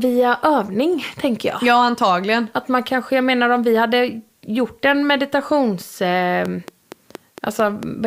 via övning, tänker jag. Ja, antagligen. Att man kanske, jag menar om vi hade gjort en meditations... Eh, alltså, vad